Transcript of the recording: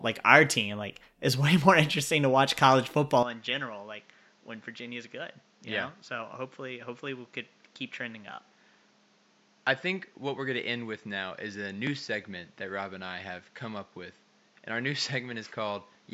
Like our team, like is way more interesting to watch college football in general. Like when Virginia's good. yeah. Know? So hopefully, hopefully we could keep trending up. I think what we're going to end with now is a new segment that Rob and I have come up with. And our new segment is called